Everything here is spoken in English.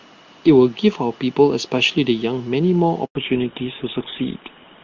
IT will give our people especially the young many more opportunities to succeed